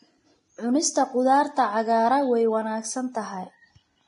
Cunista khudaarta cagaaran way wanaagsan tahay.